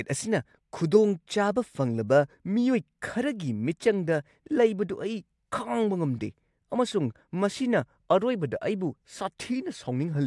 ꯑꯁꯤꯅ ꯈꯨꯗꯣꯡꯆꯥꯕ ꯐꯪꯂꯕ ꯃꯤꯑꯣꯏ ꯈꯔꯒꯤ ꯃꯤꯆꯪꯗ ꯂꯩꯕꯗꯨ ꯑꯩ ꯈꯥꯡꯕ ꯉꯝꯗꯦ ꯑꯃꯁꯨꯡ ꯃꯁꯤꯅ ꯑꯔꯣꯏꯕꯗ ꯑꯩꯕꯨ ꯁꯥꯊꯤꯅ ꯁꯥꯎꯅꯤꯡꯍꯜꯂꯤ꯫